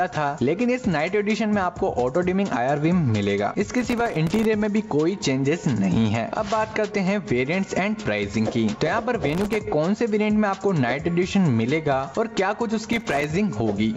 था लेकिन इस नाइट एडिशन में आपको ऑटो डिमिंग आयर भी मिलेगा इसके सिवा इंटीरियर में भी कोई चेंजेस नहीं है अब बात करते हैं वेरियंट्स एंड प्राइसिंग की तो यहाँ पर वेन्यू के कौन से वेरियंट में आपको नाइट एडिशन मिलेगा और क्या कुछ उसकी प्राइसिंग होगी